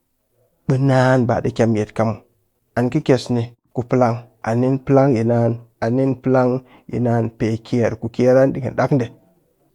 ɓe naan ba ɗii kyam yet ka yi ɗaakde ann kɨ kyes ni ku palang a nin palang yi naan a nin palang yi naan pe kyer ku kyer ann ɗikɨ ɗaakde ni,